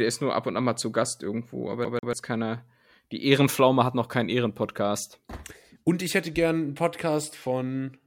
der ist nur ab und an mal zu Gast irgendwo, aber jetzt keine. Die Ehrenpflaume hat noch keinen Ehrenpodcast. Und ich hätte gern einen Podcast von,